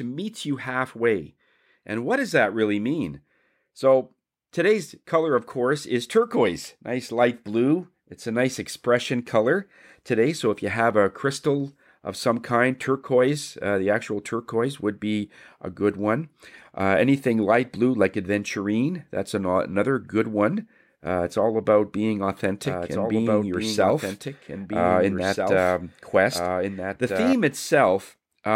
meets you halfway. And what does that really mean? So, today's color, of course, is turquoise, nice light blue. It's a nice expression color today. So, if you have a crystal of some kind, turquoise, uh, the actual turquoise would be a good one. Uh, anything light blue, like aventurine, that's an, another good one. Uh, it's all about being authentic and being yourself uh, in that um, quest. The theme itself